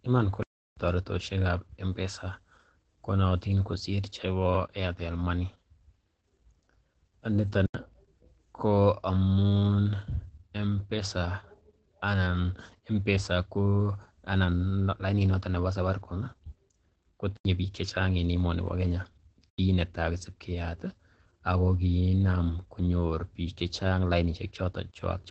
Iman kole toretoshek ab M-Pesa konootin kosir chebp Airtel Money. Nitpn ko amun M-Pesa anan M-Pesa ko anan lainit noton nebo Safaricom ii kotinye biik che chang en emoni bo Kenya kinetai kosib keyat ago kiinam konyor biik che chang lainishek choton chechwak